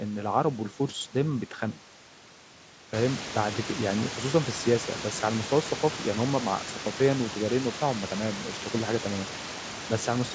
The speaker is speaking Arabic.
ان العرب والفرس دايما بيتخانقوا فاهم بعد كده يعني خصوصا في السياسه بس على المستوى الثقافي يعني هم مع ثقافيا وتجاريا وبتاع هم تمام قشطه كل حاجه تمام بس على المستوى